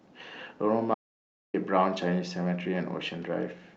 Lorong Bukit Brown Chinese Cemetery and Ocean Drive